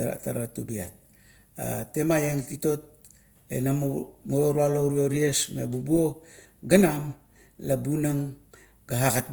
tara tubiat. Temaieng titot, la ina muruo tola urio ties me bubuo ganam la bunang ga agat